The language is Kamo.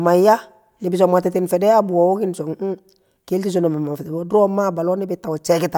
manya ni̱bi̱ so mwati̱ti̱n fe̱de̱ a bo̱wo̱ di̱ nn ke̱lti̱ so̱ duro̱ ma bale ni̱bi̱ tawe̱ di̱ che̱ki̱